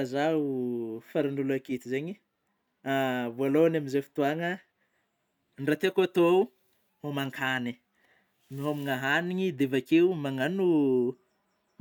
zaho faragn'ôlô anketo zeigny, vôalôhany amin'izay fotôagna raha tiako atao homan-kany nomagna haniny ,dia avy akeo magnano